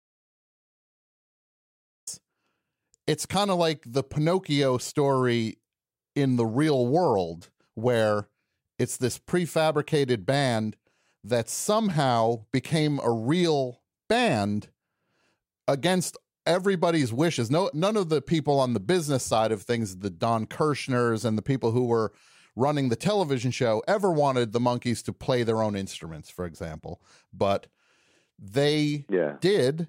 when this, it's kind of like the Pinocchio story in the real world where it's this prefabricated band that somehow became a real band against everybody's wishes. No, none of the people on the business side of things, the Don Kirshners and the people who were running the television show, ever wanted the Monkees to play their own instruments, for example. But they yeah. did